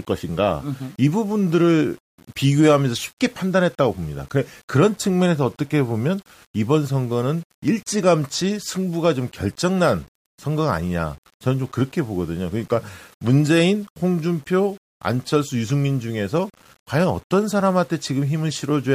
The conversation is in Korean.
것인가 으흠. 이 부분들을 비교하면서 쉽게 판단했다고 봅니다. 그래, 그런 측면에서 어떻게 보면 이번 선거는 일찌감치 승부가 좀 결정난 선거가 아니냐. 저는 좀 그렇게 보거든요. 그러니까 문재인, 홍준표, 안철수, 유승민 중에서 과연 어떤 사람한테 지금 힘을